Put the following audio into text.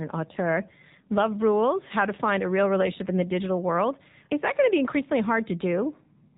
an auteur. Love Rules How to Find a Real Relationship in the Digital World. Is that going to be increasingly hard to do?